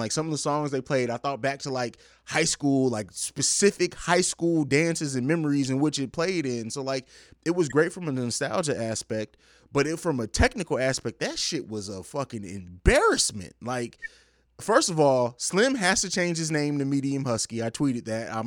like some of the songs they played i thought back to like high school like specific high school dances and memories in which it played in so like it was great from a nostalgia aspect but it, from a technical aspect that shit was a fucking embarrassment like First of all, Slim has to change his name to Medium Husky. I tweeted that. I'm